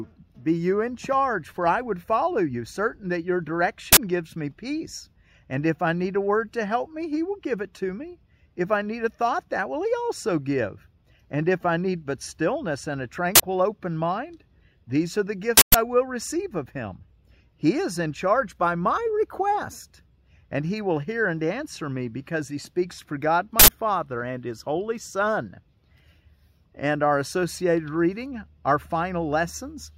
Be you in charge, for I would follow you, certain that your direction gives me peace. And if I need a word to help me, he will give it to me. If I need a thought, that will he also give. And if I need but stillness and a tranquil open mind, these are the gifts I will receive of him. He is in charge by my request, and he will hear and answer me because he speaks for God my Father and his Holy Son. And our associated reading, our final lessons,